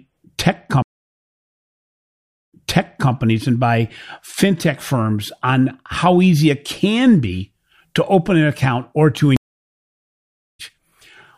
tech companies and by fintech firms on how easy it can be to open an account or to engage.